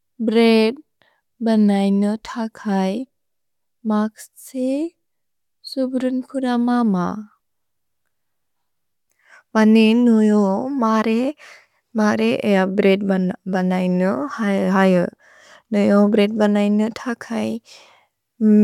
ब्रेद् बनय्न थकज् मक्सि सुब्रुन्कुर मम। भने ओजो मरे एअ ब्रेद् बनय्न थकज्